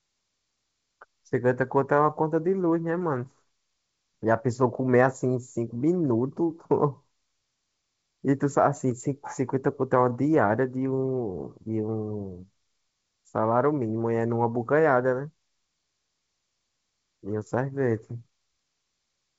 cinquenta conto é uma conta de luz, né, mano? E a pessoa comer assim em 5 minutos. E tu sabe assim, cin- 50 conto é uma diária de um, de um salário mínimo, e é numa bucanhada, E o sorvete.